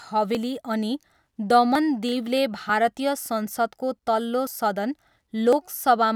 हवेली अनि दमन दीवले भारतीय संसदको तल्लो सदन लोक सभामा